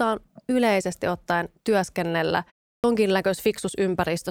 yleisesti ottaen työskennellä jonkinnäköisessä fiksusympäristössä,